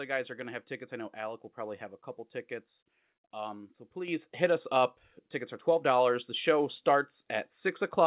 other guys are going to have tickets. I know Alec will probably have a couple tickets. Um, so please hit us up. Tickets are $12. The show starts at 6